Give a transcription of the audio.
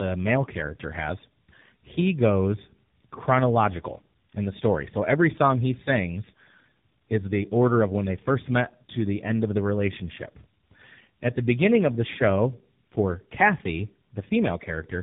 the male character, has. He goes chronological in the story. So every song he sings is the order of when they first met to the end of the relationship. At the beginning of the show, for Kathy, the female character,